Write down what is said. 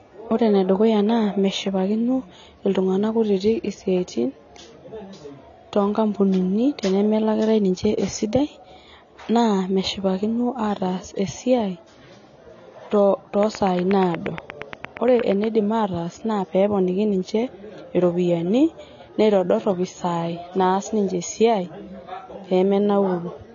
Ore ene dukuya naa meshipakino iltunganak kutitik isiatin toonkampunini nemelakitae ninche esidai naa eshipakino ataas esiai toosai naado. ore enaidim ataas naa peponiki ninche iropiyiani nitodorop isaai naas ninche esiai pemenauru.